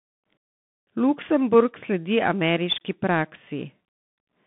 Luksemburg sledi ameriški praksi.